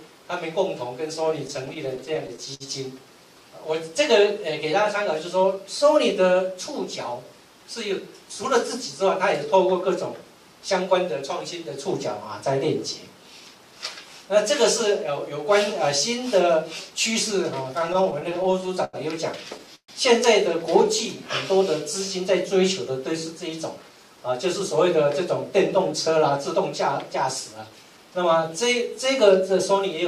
他们共同跟索尼成立了这样的基金。我这个呃给大家参考，就是说索尼的触角是有除了自己之外，它也透过各种相关的创新的触角啊，在链接。那这个是有有关呃新的趋势啊，刚刚我们那个欧组长也有讲，现在的国际很多的资金在追求的都是这一种，啊，就是所谓的这种电动车啦、自动驾驾驶啊。那么这这个这 Sony 也